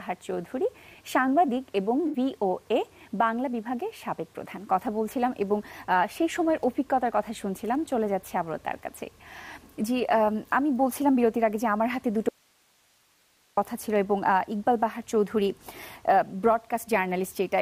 বাহার চৌধুরী সাংবাদিক এবং ভিওএ বাংলা বিভাগের সাবেক প্রধান কথা বলছিলাম এবং সেই সময়ের অভিজ্ঞতার কথা শুনছিলাম চলে যাচ্ছে আবারও তার কাছে জি আমি বলছিলাম বিরতির আগে যে আমার হাতে দুটো কথা ছিল এবং ইকবাল বাহার চৌধুরী ব্রডকাস্ট জার্নালিস্ট যেটা